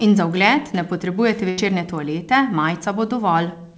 In za ogled ne potrebujete večerne toalete, majica bo dovolj.